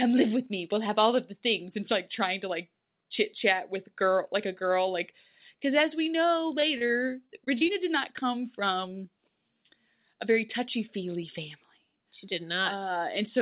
"Come live with me. We'll have all of the things," and like trying to like chit chat with girl, like a girl, like because as we know later, Regina did not come from a very touchy feely family. She did not, uh, and so